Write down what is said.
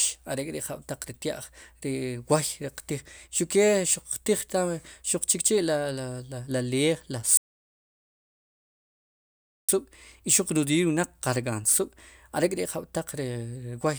are'k'ri' ri jab'taq ri tya'j ri wooy riq tiij xuq kee xuq tiij chikchi'la leej sub' y xuq nodiiy ri wnaq qal rgaan ri sub' are'k'ri'jab'taq ri woy